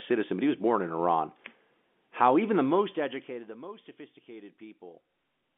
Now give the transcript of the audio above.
citizen, but he was born in Iran, how even the most educated, the most sophisticated people